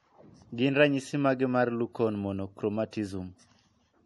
Gin ranyisi mage mag lue cone monochromatism?